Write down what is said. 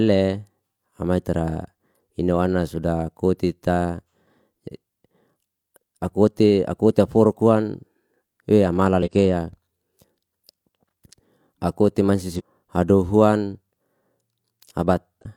le, amai tara ina wan suda kotita. Aku wote afouk kuan amala lekea. Aku wote mansi si ado hoan